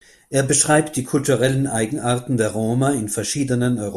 Er beschreibt die kulturellen Eigenarten der Roma in verschiedenen